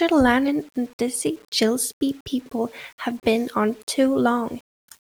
Lanin and Dizzy Gillespie people have been on too long.